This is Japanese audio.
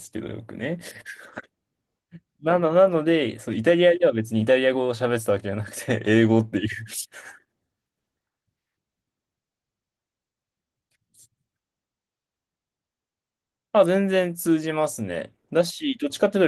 すけど、よくね。なの、なので、そう、イタリアでは別にイタリア語を喋ってたわけじゃなくて、英語っていう。あ、全然通じますね。だし、どっちかっていうと